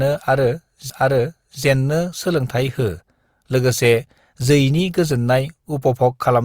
आरो जेननो सोलोंथाइ हो लोगोसे जैनि गोजोननाय उपभग खालामनो